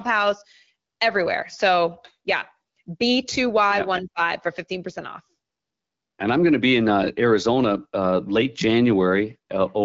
clubhouse everywhere. So, yeah, B2Y15 yeah. for 15% off. And I'm going to be in uh, Arizona uh, late January uh,